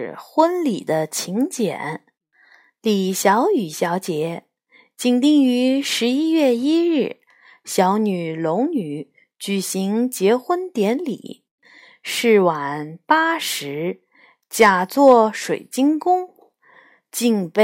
婚礼的请柬。李小雨小姐，谨定于十一月一日，小女龙女举行结婚典礼，是晚八时，假作水晶宫，敬